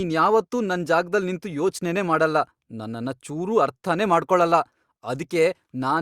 ಯಾವತ್ತೂ ನನ್ ಜಾಗ್ದಲ್ ನಿಂತು ಯೋಚ್ನೆನೇ ಮಾಡಲ್ಲ, ನನ್ನನ್ನ ಚೂರೂ ಅರ್ಥನೇ ಮಾಡ್ಕೊಳಲ್ಲ, ಅದ್ಕೇ ನಾನ್